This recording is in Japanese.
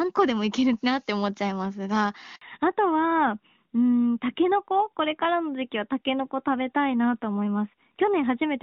個でもいけるなって思っちゃいますがあとはうんタケノコこれからの時期はタケノコ食べたいなと思います去年初めて